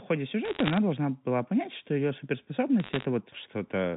ходе сюжета она должна была понять, что ее суперспособность — это вот что-то